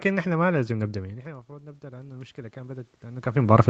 لكن احنا ما لازم نبدا من احنا المفروض نبدا لانه المشكله كان بدات لانه كان في مباراه في نص